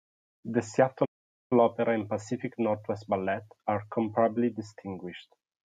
The Seattle Opera and Pacific Northwest Ballet, are comparably distinguished.